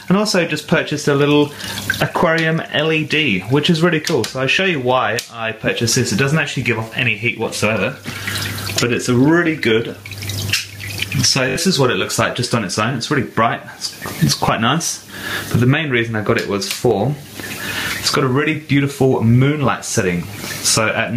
and also just purchased a little aquarium LED, which is really cool. So I'll show you why I purchased this. It doesn't actually give off any heat whatsoever, but it's a really good... So this is what it looks like just on its own. It's really bright, it's, it's quite nice. But the main reason I got it was for, it's got a really beautiful moonlight setting. So at